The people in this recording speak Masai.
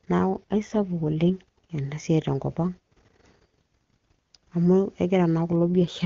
neeku isapuk oleng ena siai tenkop ang amu egira naa kulo biasharani